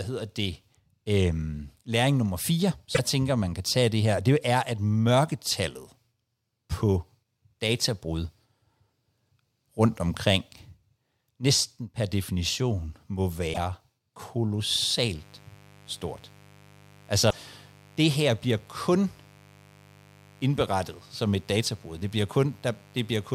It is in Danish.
hedder det, øh, læring nummer 4, som jeg tænker, man kan tage det her, det er, at mørketallet på databrud rundt omkring, næsten per definition, må være kolossalt stort. Altså, det her bliver kun indberettet som et databrud. Det bliver kun, der, det bliver kun